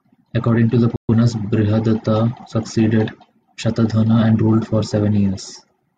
According to the Puranas, Brihadratha succeeded Shatadhanvan and ruled for seven years.